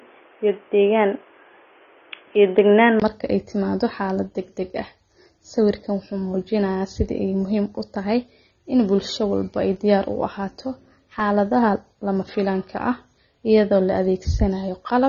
iyo deegaan, iyo degnaan marka ay timaado xaalad degdeg ah. Sawirkan wuxuu muujiyanaa sidii ay muhim u tahay in bulsho welbo ay diyaar u ahaato, xaaladaha lama filanka ah iyadoo la adeegsanyayo qalab